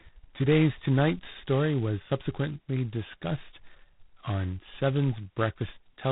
"Today Tonight"'s story was subsequently discussed on Seven's breakfast